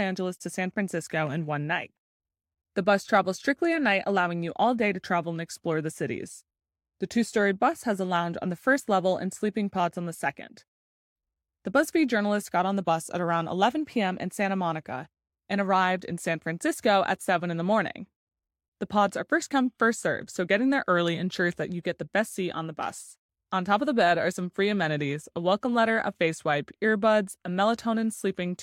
Angeles to San Francisco in one night. The bus travels strictly at night, allowing you all day to travel and explore the cities. The two story bus has a lounge on the first level and sleeping pods on the second. The BuzzFeed journalist got on the bus at around 11 p.m. in Santa Monica and arrived in San Francisco at 7 in the morning. The pods are first come, first served, so getting there early ensures that you get the best seat on the bus. On top of the bed are some free amenities a welcome letter, a face wipe, earbuds, a melatonin sleeping